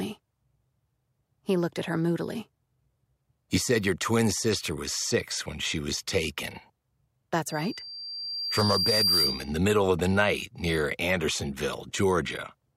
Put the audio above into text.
me. He looked at her moodily. You said your twin sister was six when she was taken. That's right. From her bedroom in the middle of the night near Andersonville, Georgia.